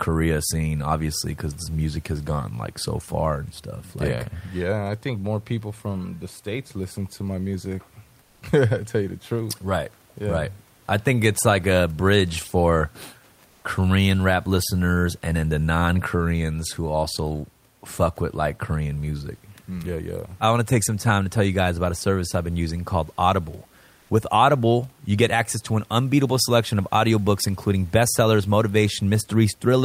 Korea scene, obviously, because this music has gone like so far and stuff. Like, yeah, yeah. I think more people from the states listen to my music. I tell you the truth. Right. Yeah. Right. I think it's like a bridge for Korean rap listeners and then the non Koreans who also fuck with like Korean music. Mm. Yeah, yeah. I want to take some time to tell you guys about a service I've been using called Audible. With Audible, you get access to an unbeatable selection of audiobooks, including bestsellers, motivation, mysteries, thrillers,